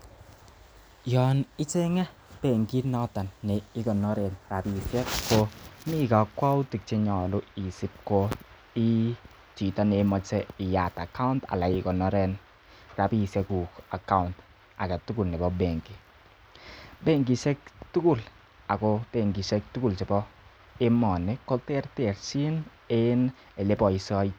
Yon icheng'e bengit noton non igonoren rabishek komi kokwoutik ch enyolu isib koi chito nemocheiyat account ala ikonoren rabishek kuk age tugul nebo benki . Benkishek tugul ago benkishek chebo emoni koterterchin en ele boisioito